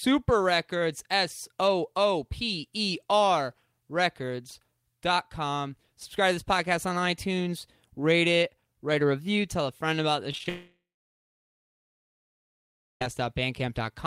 Sooper Records, S O O P E R records.com. Subscribe to this podcast on iTunes, rate it, write a review, tell a friend about the show. podcast.bandcamp.com.